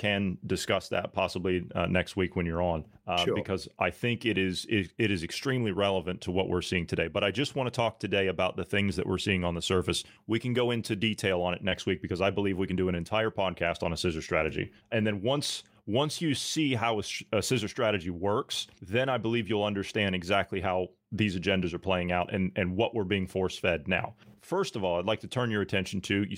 can discuss that possibly uh, next week when you're on, uh, sure. because I think it is it, it is extremely relevant to what we're seeing today. But I just want to talk today about the things that we're seeing on the surface. We can go into detail on it next week because I believe we can do an entire podcast on a scissor strategy, and then once once you see how a, a scissor strategy works, then I believe you'll understand exactly how these agendas are playing out and, and what we're being force fed now. First of all, I'd like to turn your attention to you